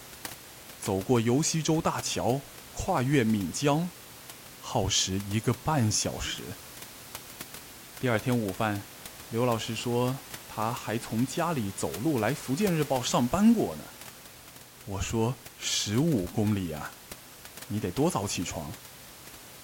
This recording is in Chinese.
走过游西洲大桥，跨越闽江，耗时一个半小时。第二天午饭，刘老师说他还从家里走路来福建日报上班过呢。我说十五公里啊，你得多早起床。